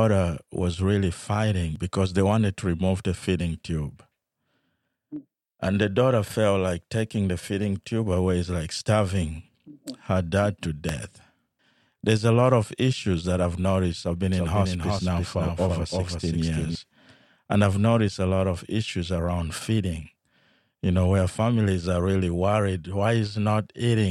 daughter was really fighting because they wanted to remove the feeding tube. And the daughter felt like taking the feeding tube away is like starving her dad to death. There's a lot of issues that I've noticed. I've been in hospice now for over 16 years, and I've noticed a lot of issues around feeding. You know, where families are really worried. Why is not eating?